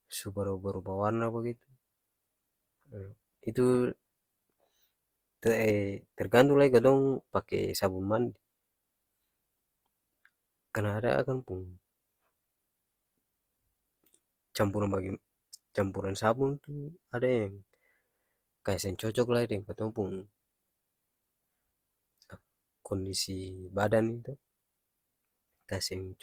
Su baruba-baruba warna bagitu itu tergantung lai katong pake sabun mandi karna ada akang pung campuran bage campuran sabun tu ada yang kaya seng cocok lai deng katong pung kondisi badan ni to ka seng